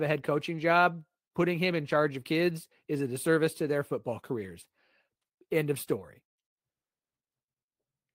a head coaching job Putting him in charge of kids is a disservice to their football careers. End of story.